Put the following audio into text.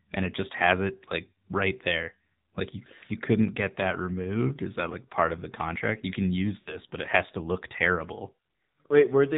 and it just has it like right there. Like you you couldn't get that removed. Is that like part of the contract? You can use this, but it has to look terrible. Wait, where'd they